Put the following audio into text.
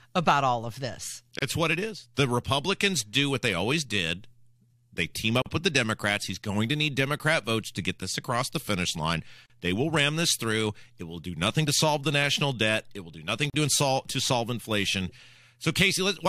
about all of this. That's what it is. The Republicans do what they always did. They team up with the Democrats. He's going to need Democrat votes to get this across the finish line. They will ram this through. It will do nothing to solve the national debt. It will do nothing to insult to solve inflation. So, Casey, let, why